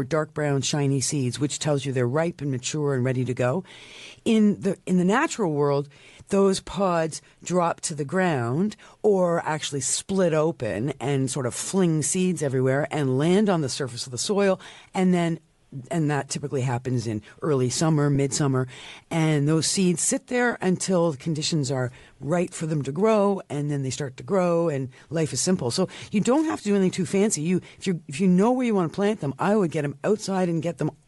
dark brown, shiny seeds, which tells you they're ripe and mature and ready to go. In the in the natural world, those pods drop to the ground or actually split open and sort of fling seeds everywhere and land on the surface of the soil, and then and that typically happens in early summer, midsummer. And those seeds sit there until conditions are right for them to grow, and then they start to grow, and life is simple. So you don't have to do anything too fancy. You, if you if you know where you want to plant them, I would get them outside and get them